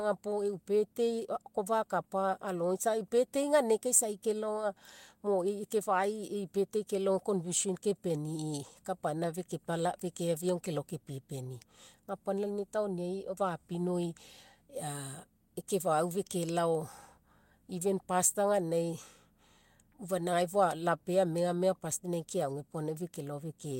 puo e'u birthday ga koa fakapa alogai, e'u birthday ganinagai kai isa kelao auga, mo ekefa'ii kelao auga e'i birthday kelao auga, mo contribution kepenii kapaina fekeafia kelao kepipenii. Ga puo lau inae taoniai fapinoi ekefa'au fekelao even pastor ganinagai, ufainagai fou lapea amegamega inae keagu puo gaina fekelao feke